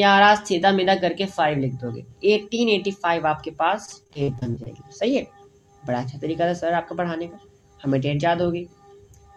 प्यारा सीधा मीधा करके फाइव लिख दोगे एटीन एटी फाइव आपके पास डेट बन जाएगी सही है बड़ा अच्छा तरीका था सर आपका पढ़ाने का हमें डेट याद होगी